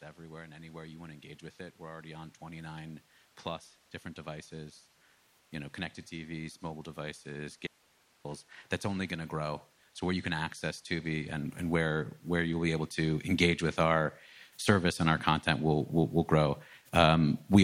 everywhere and anywhere you want to engage with it. We're already on 29 plus different devices, you know, connected TVs, mobile devices, gaming consoles. That's only going to grow. So where you can access Tubi and, and where where you'll be able to engage with our service and our content will will, will grow. Um, we